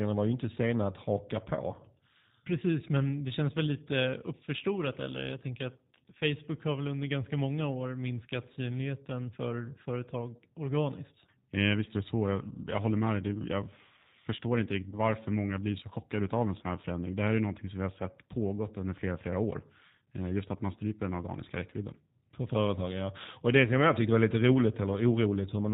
var ju inte sena att haka på. Precis, men det känns väl lite uppförstorat eller? Jag tänker att Facebook har väl under ganska många år minskat synligheten för företag organiskt. Eh, visst är det så. Jag, jag håller med dig. Jag förstår inte riktigt varför många blir så chockade av en sån här förändring. Det här är någonting som vi har sett pågått under flera, flera år. Eh, just att man stryper den organiska räckvidden. För företagen ja. Och det som jag tyckte var lite roligt, eller oroligt hur man